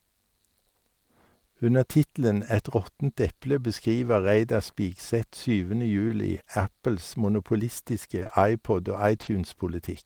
Under tittelen "Et råttent eple" beskriver Reidar Spigseth 7. juli Apples monopolistiske iPod- og iTunes-politikk.